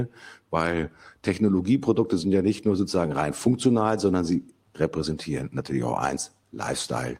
weil Technologieprodukte sind ja nicht nur sozusagen rein funktional, sondern sie repräsentieren natürlich auch eins, Lifestyle,